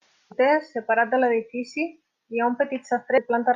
sud-est, separat de l'edifici, hi ha un petit safareig de planta